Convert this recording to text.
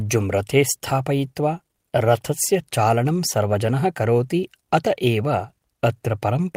रज्जुं रथे स्थापयित्वा रथस्य चालनं सर्वजनः करोति अत एव अत्र परम्परा